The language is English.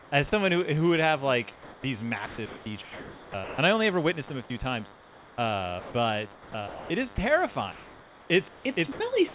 as someone who who would have like these massive seizures, uh, and I only ever witnessed them a few times, but it is terrifying. It's, it's, it's really